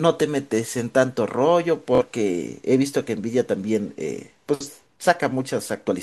no te metes en tanto rollo, porque he visto que Nvidia también, eh, pues, saca muchas